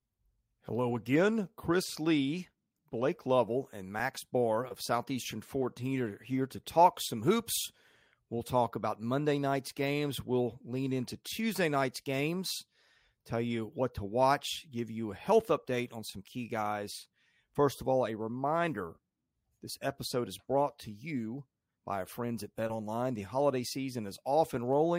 Hello again. Chris Lee, Blake Lovell, and Max Barr of Southeastern 14 are here to talk some hoops. We'll talk about Monday night's games. We'll lean into Tuesday night's games, tell you what to watch, give you a health update on some key guys. First of all, a reminder this episode is brought to you by our friends at Bet Online. The holiday season is off and rolling